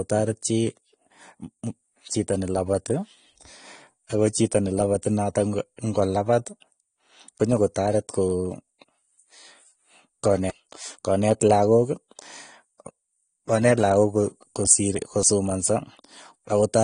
akotaret chii, chita nelapati, ako chito nelapati natak ngo ng'olapat, konyokotaret ko- kone koneet lakok koneet lakok ko- kosir kosomanso akotaret